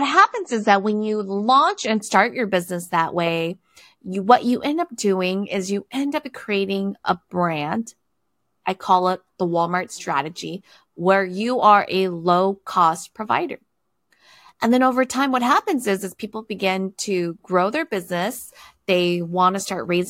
happens is that when you launch and start your business that way, you, what you end up doing is you end up creating a brand I call it the Walmart strategy, where you are a low cost provider. And then over time, what happens is, as people begin to grow their business. They want to start raising